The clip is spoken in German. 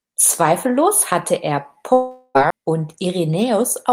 Zweifellos hatte er Polycarp und Irenäus